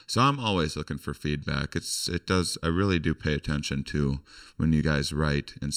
So I'm always looking for feedback. It's, it does. I really do pay attention to when you guys write and